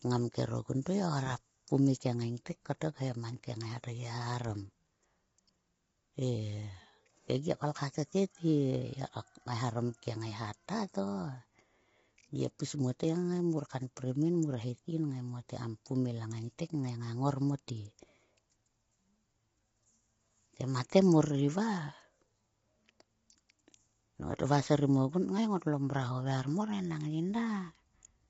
ngam kero gun to yi hera pum ike ngaingtek ko tok he mang ike ngaiha to yi kaeharom. E ke gi kolkha to tete, ye kok eharom ike ngaiha ta to yi pis mote ngai mur kanprim yin, mur het yin ngai mote kam pum ila ngaingtek ngai ngang ngor mote. Te mate mori va, ngot vua srim o gun kngai ngotlo mrua hover mar e, nang yin da.